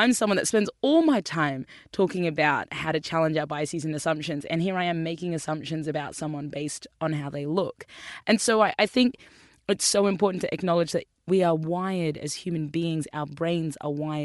I'm someone that spends all my time talking about how to challenge our biases and assumptions. And here I am making assumptions about someone based on how they look. And so I, I think it's so important to acknowledge that we are wired as human beings, our brains are wired